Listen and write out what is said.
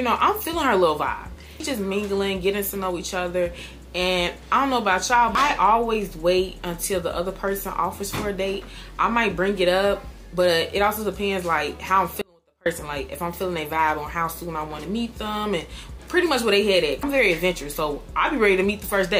know i'm feeling her little vibe just mingling getting to know each other and i don't know about y'all i always wait until the other person offers for a date i might bring it up but it also depends like how i'm feeling person like if i'm feeling a vibe on how soon i want to meet them and pretty much where they head at i'm very adventurous so i'll be ready to meet the first